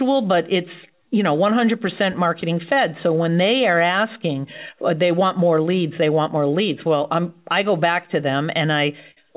but it's you know 100% marketing fed so when they are asking uh, they want more leads they want more leads well i'm i go back to them and i